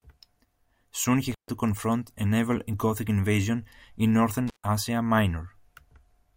Soon he to confront a naval Gothic invasion in northern Asia Minor.